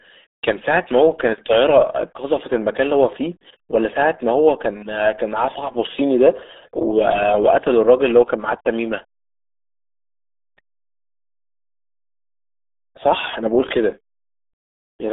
كان ساعة ما هو كان الطيارة قذفت المكان اللي هو فيه ولا ساعة ما هو كان آه، كان معاه صاحبه الصيني ده و... وقتل الراجل اللي هو كان معاه التميمة صح انا بقول كده يا